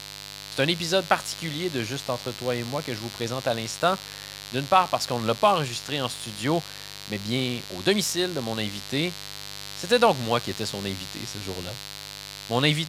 c'est un épisode particulier de Juste entre toi et moi que je vous présente à l'instant. D'une part parce qu'on ne l'a pas enregistré en studio, mais bien au domicile de mon invité. C'était donc moi qui étais son invité ce jour-là. Mon invité